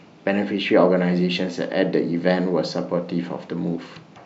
beneficiary organisations at the event were supportive of the move